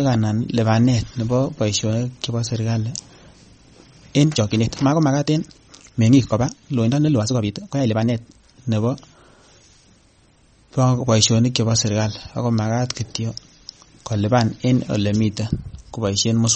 ana libanet nebo boishonik chebo serikali en chokyinet mako makat en mengikik kobaa loindo neloo asikopit koyaa lipanet nebo boishinik chebo serikali ako makat kityo kolipan en olemiten koboishen